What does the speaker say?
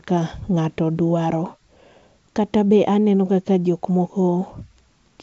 kaka ng'ato dwaro, kata be aneno kaka jok moko